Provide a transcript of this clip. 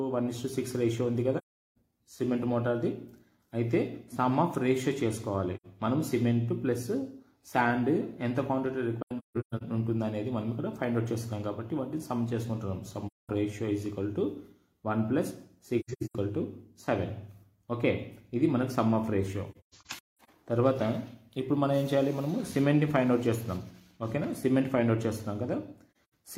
one is to six ratio ఉంది కదా cement మోటార్ది అయితే సమ్ ఆఫ్ రేషియో చేసుకోవాలి మనం సిమెంట్ ప్లస్ శాండ్ ఎంత క్వాంటిటీ రిక్వైర్మెంట్ ఉంటుంది అనేది మనం ఇక్కడ ఫైండ్ అవుట్ చేస్తున్నాం కాబట్టి వాటిని సమ్ చేసుకుంటున్నాం some ratio is equal to one plus six is equal to seven okay ఇది మనకు సమ్ ఆఫ్ రేషియో తర్వాత ఇప్పుడు మనం ఏం చేయాలి మనము సిమెంట్ని ఫైండ్ అవుట్ చేస్తున్నాం ఓకేనా సిమెంట్ ఫైండ్ అవుట్ చేస్తున్నాం కదా